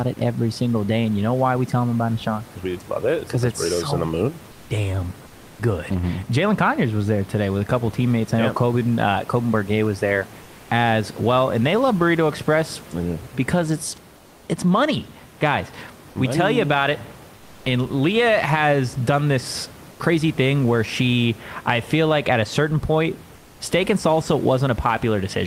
it every single day, and you know why we tell them about it, Shawn? Because we love it. Because it's, burritos so in the moon. Damn good. Mm-hmm. Jalin Conyers was there today with a couple teammates. I know Coben uh, Coben Bergay was there as well, and they love Burrito Express because it's it's money, guys. We money. tell you about it, and Leah has done this crazy thing where she I feel like at a certain point steak and salsa wasn't a popular decision.